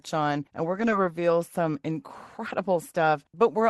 on, and we're going to reveal some incredible stuff, but we're